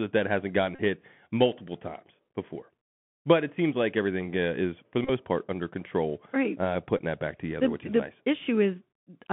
that that hasn't gotten hit multiple times before. But it seems like everything uh, is, for the most part, under control. Right. Uh, putting that back together, the, which is the nice. issue is,